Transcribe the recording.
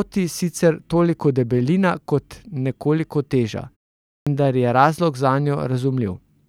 moti sicer toliko debelina kot nekoliko teža, vendar je razlog zanjo razumljiv.